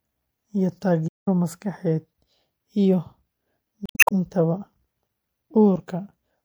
iyo taageero maskaxeed iyo intaba. Uurka